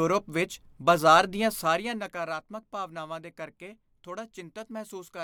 Europe ਵਿੱਚ ਬਾਜ਼ਾਰ ਦੀਆਂ ਸਾਰੀਆਂ ਨਕਾਰਾਤਮਕ ਭਾਵਨਾਵਾਂ ਦੇ ਕਰਕੇ ਥੋੜ੍ਹਾ ਚਿੰਤਿਤ ਮਹਿਸੂਸ ਕਰ